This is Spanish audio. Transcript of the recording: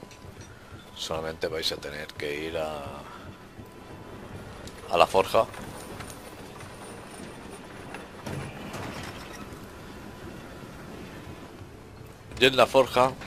solamente vais a tener que ir a, a la forja. Y en la forja...